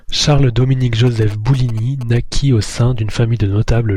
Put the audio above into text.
Charles Dominique Joseph Bouligny naquit au sein d'une famille de notables